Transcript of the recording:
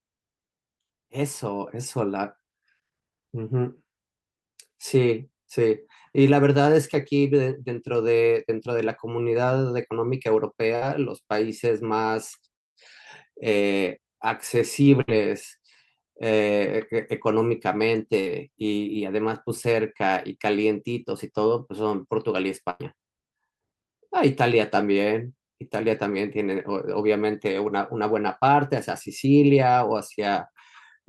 Eso, eso, la... ujú. Sí, sí. Y la verdad es que aquí de- dentro de, dentro de la comunidad económica europea, los países más eh, accesibles eh, e- económicamente y, y además pues cerca y calientitos y todo, pues son Portugal y España. Ah, Italia también. Italia también tiene o- obviamente una, una buena parte hacia Sicilia o hacia,